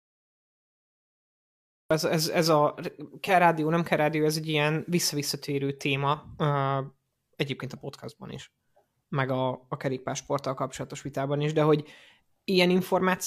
ez, ez, ez a kell rádió, nem kell rádió, ez egy ilyen visszavisszatérő téma egyébként a podcastban is, meg a, a kerékpásporttal kapcsolatos vitában is, de hogy ilyen információs